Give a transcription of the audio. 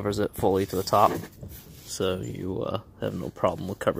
covers it fully to the top, so you uh, have no problem with coverage